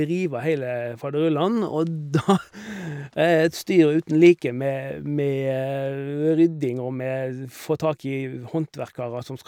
vi rive heile faderullan, og det er et styr uten like med med rydding og med få tak i håndverkere som